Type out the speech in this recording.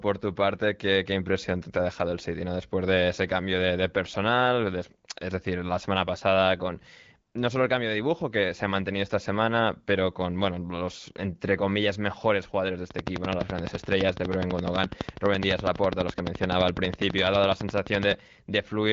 por, tu parte, ¿qué, impresión te ha dejado el City ¿no? después de ese cambio de, personal? es decir, la semana pasada con no solo el cambio de dibujo que se ha mantenido esta semana, pero con, bueno, los, entre comillas, mejores jugadores de este equipo, ¿no? Las grandes estrellas de Bruyne Gundogan, Rubén Díaz la puerta, los que mencionaba al principio, ha dado la sensación de, fluir